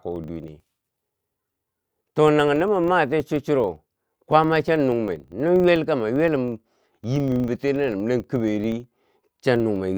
duwene to nanghen do ma- matiye cho churo kwaama cha nung men no ywelka ma ywelum yim mimboti na minde kuberi cha nung men